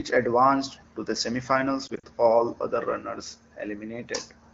each advanced to the semifinals, with all other runners eliminated.